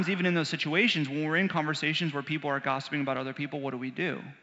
even in those situations, when we're in conversations where people are gossiping about other people, what do we do?